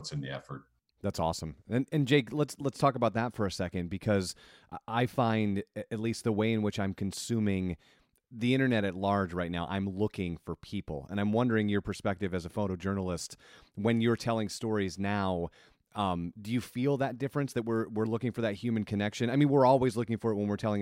in the effort. That's awesome. And and Jake, let's let's talk about that for a second because I find at least the way in which I'm consuming the internet at large right now, I'm looking for people. And I'm wondering your perspective as a photojournalist when you're telling stories now. Um, do you feel that difference that we're we're looking for that human connection? I mean, we're always looking for it when we're telling